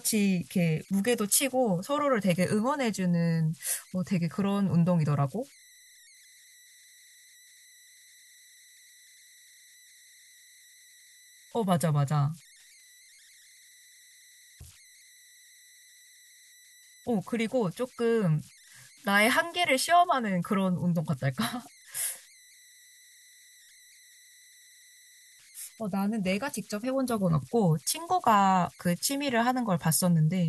같이 이렇게 무게도 치고 서로를 되게 응원해주는 뭐 되게 그런 운동이더라고. 어, 맞아, 맞아. 어, 그리고 조금 나의 한계를 시험하는 그런 운동 같달까? 어, 나는 내가 직접 해본 적은 없고, 친구가 그 취미를 하는 걸 봤었는데,